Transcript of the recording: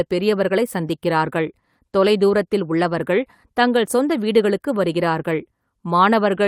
பெரியவர்களை சந்திக்கிறார்கள், தொலைதூரத்தில் உள்ளவர்கள் தங்கள் சொந்த வீடுகளுக்கு வருகிறார்கள், மாணவர்கள்